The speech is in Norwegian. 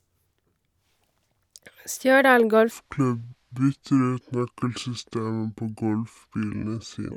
Stjørdal golfklubb bytter ut nøkkelsystemet på golfbilene sine.